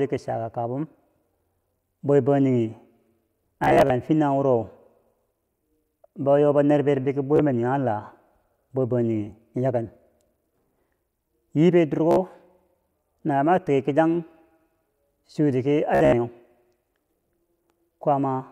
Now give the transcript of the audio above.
ki chaka kabum bwebangjinghe anyaken fintanghen wuro baayo ner ber boki bwebangjinghe an la, bwebangjinghe nyaken yibe durko nawo ma tiki kichang choti ki Hassane kwaama